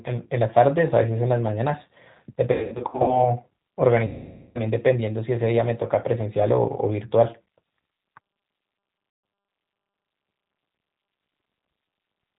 en en las tardes, a veces en las mañanas, dependiendo cómo organice también dependiendo si ese día me toca presencial o o virtual.